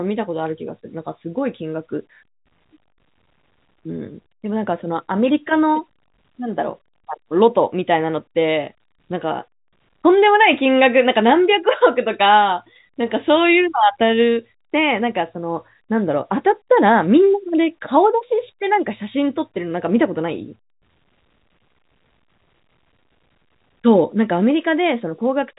見たことある気がする。なんかすごい金額。うん。でもなんかそのアメリカの、なんだろう、ロトみたいなのって、なんかとんでもない金額、なんか何百億とか、なんかそういうの当たる。で、なんかその、なんだろう、当たったらみんなで顔出ししてなんか写真撮ってるのなんか見たことないそう、なんかアメリカでその高額